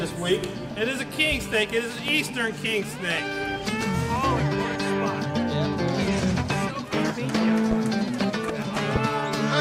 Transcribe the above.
this week. It is a king snake. It is an eastern king snake. Hi,